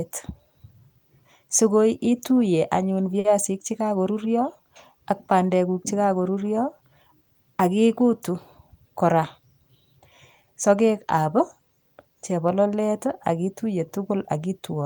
sigoi ituiye anyun piasik che kagorurio ak bandekuk che kagorurio ak igutu kora sogekab chebololet ak ituiye tugul ak